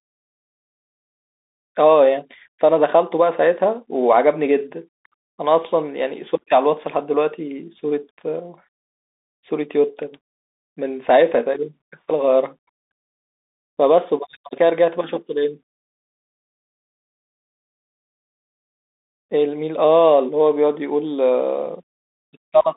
اه يعني فانا دخلته بقى ساعتها وعجبني جدا انا اصلا يعني صورتي على الواتس لحد دلوقتي صورة صورة يوتا من ساعتها تقريبا لسه غيرها فبس وبعد كده رجعت بقى شفت العلم الميل اه اللي هو بيقعد يقول آه، السلطة